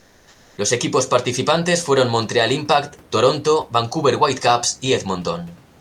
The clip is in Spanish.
Los equipos participantes fueron Montreal Impact, Toronto, Vancouver Whitecaps y Edmonton.